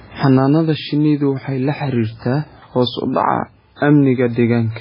Xannaanada shinnidu waxay la xiriirtaa hoos u dhaca amniga deegaanka.